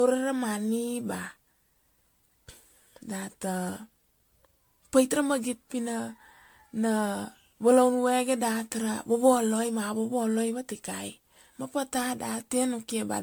ra money ba data, pait ra magit pi na, na valaun vuege dat ta ra vovoloi ma vovoloi vatikai, ma pata da tia nukia ba